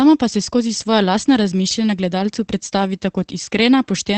pa se skozi svoja lastna razmišljanja gledalcu predstavita kot iskrena, poštena